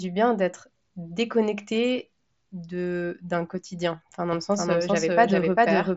du bien d'être déconnectée d'un quotidien. Enfin, dans le sens, j'avais pas de repères.